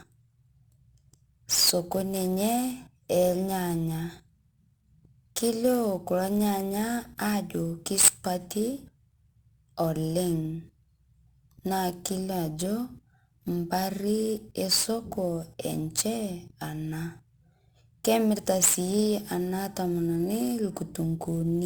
sokoni enyee elnyanya keilio kulo nyanya ajo keisupati oleng' naa keilio ajo mpari esoko enshe anaa kemirita sii ana tomononi lkutung'uuni